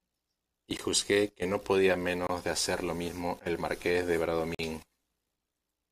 y juzgué que no podía menos de hacer lo mismo el Marqués de Bradomín.